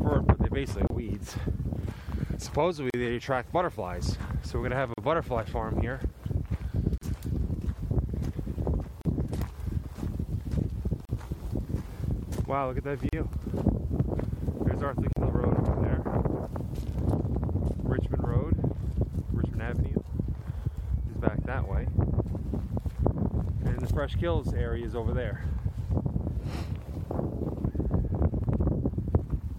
for it, but they're basically weeds. Supposedly they attract butterflies. So we're gonna have a butterfly farm here. Wow, look at that view. There's Arthur Kill Road over there. Richmond Road, Richmond Avenue is back that way. And the Fresh Kills area is over there.